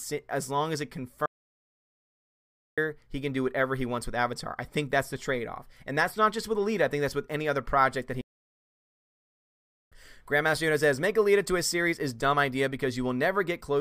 as long as it confirms clear he can do whatever he wants with Avatar. I think that's the trade off, and that's not just with Alita. I think that's with any other project that he Grandmaster Yoda says, Make Alita to a series is dumb idea because you will never get close